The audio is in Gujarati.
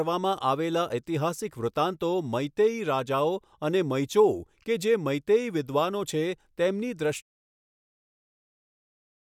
કરવામાં આવેલા ઐતિહાસિક વૃતાંતો મેઈતેઈ રાજાઓ અને મૈચોઉ કે જે મેઈતેઈ વિદ્વાનો છે, તેમની દ્રષ્ટિ અને વિવેકબુદ્ધિથી રચાયેલા